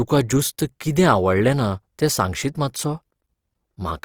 तुकां ज्युस्त कितें आवडलें ना तें सांगशीत मात्सो? म्हाकाय